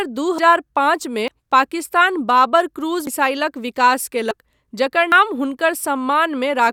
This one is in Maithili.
दू हजार पाँचमे पाकिस्तान बाबर क्रूज मिसाइलक विकास कयलक, जकर नाम हुनकर सम्मानमे